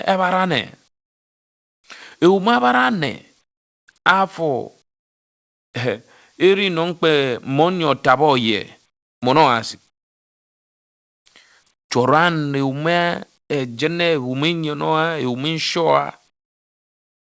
obare ane eyum abare ane afó heh eri nno kpe mmon n̄yo otube óje mmon ȯwa asik chort ān eyume echine nyen ōwa eyume nse ȯwa.